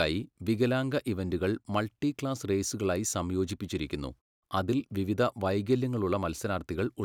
വികലാംഗ ഇവന്റുകൾ multi class റേസുകളായി സംയോജിപ്പിച്ചിരിക്കുന്നു, അതിൽ വിവിധ വൈകല്യങ്ങളുള്ള മത്സരാർത്ഥികൾ